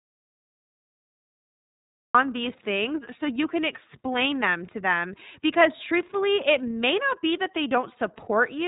is on these things so you can explain them to them. Because truthfully, it may not be that they don't support